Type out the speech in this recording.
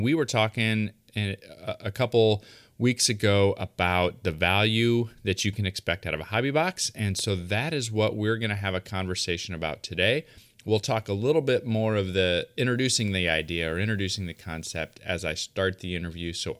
we were talking uh, a couple weeks ago about the value that you can expect out of a hobby box. And so that is what we're going to have a conversation about today. We'll talk a little bit more of the introducing the idea or introducing the concept as I start the interview. So